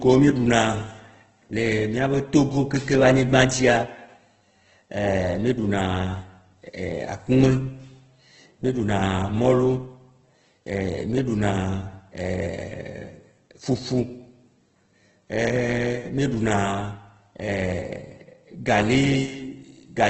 kewo mì ɖuna le miabe Togo kekeŋ ba nyigba dzia, mi ɖuna akumɛ, mì ɖuna mɔlu, mi ɖuna fufu, mì ɖuna galii,